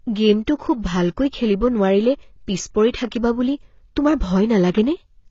গে'মটো খুব ভালকৈ খেলিব নোৱাৰিলে পিছ পৰি থাকিবা বুলি তোমাৰ ভয় নালাগেনে?